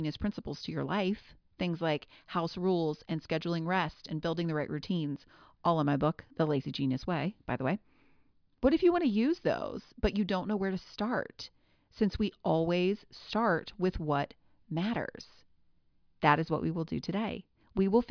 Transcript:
genius principles to your life? Things like house rules and scheduling rest and building the right routines, all in my book, The Lazy Genius Way, by the way. What if you want to use those, but you don't know where to start? Since we always start with what matters. That is what we will do today. We will